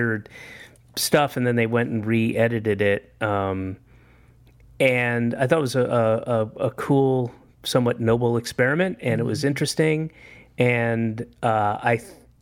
layered stuff, and then they went and re-edited it. Um, and I thought it was a, a, a, cool, somewhat noble experiment, and it was mm-hmm. interesting. And uh, I th-